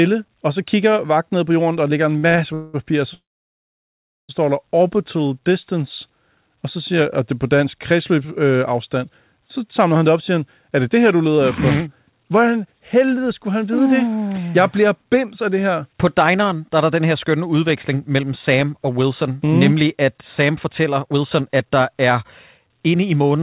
stille, og så kigger vagten ned på jorden, og ligger en masse papir, og så står der orbital distance, og så siger, at det er på dansk, kredsløb øh, afstand. Så samler han det op og siger, er det det her, du leder efter? Hvordan? helvede skulle han vide det? Mm. Jeg bliver bims af det her. På dineren, der er der den her skønne udveksling mellem Sam og Wilson. Mm. Nemlig, at Sam fortæller Wilson, at der er inde i månen